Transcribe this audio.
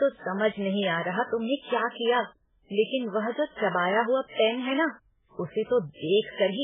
तो समझ नहीं आ रहा कि तुमने क्या किया। लेकिन वह जो चबाया हुआ पेन है ना, उसे तो देखकर ही